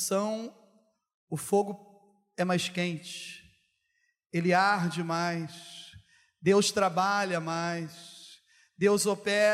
fundição, o fogo é mais quente, ele arde mais, Deus trabalha mais, Deus opera